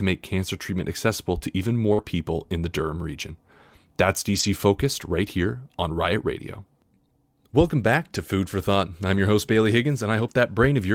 make cancer treatment accessible to even more people in the Durham region. That's DC Focused right here on Riot Radio. Welcome back to Food for Thought. I'm your host, Bailey Higgins, and I hope that brain of